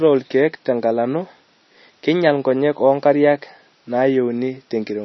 okiek tenkalano keinyal nkonyek oo nkariak nayeuni tenkiremore.